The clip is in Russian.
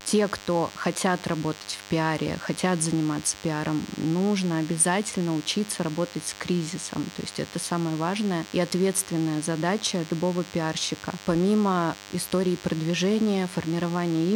те, кто хотят работать в пиаре, хотят заниматься пиаром, нужно обязательно учиться работать с кризисом. То есть это самая важная и ответственная задача любого пиарщика. Помимо истории продвижения, формирования